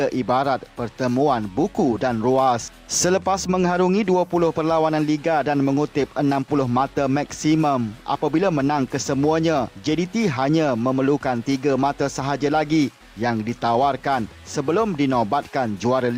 ibarat pertemuan buku dan ruas. Selepas mengharungi 20 perlawanan Liga dan mengutip 60 mata maksimum apabila menang kesemuanya, JDT hanya memerlukan 3 mata sahaja lagi yang ditawarkan sebelum dinobatkan juara